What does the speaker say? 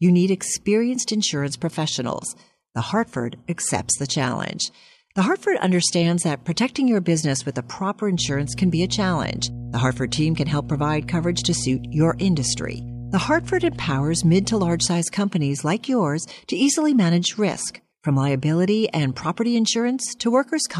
You need experienced insurance professionals. The Hartford accepts the challenge. The Hartford understands that protecting your business with the proper insurance can be a challenge. The Hartford team can help provide coverage to suit your industry. The Hartford empowers mid to large size companies like yours to easily manage risk from liability and property insurance to workers'